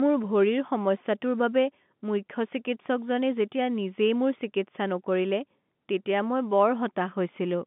মোৰ ভৰিৰ সমস্যাটোৰ বাবে মুখ্য চিকিৎসকজনে যেতিয়া নিজেই মোৰ চিকিৎসা নকৰিলে তেতিয়া মই বৰ হতাশ হৈছিলোঁ।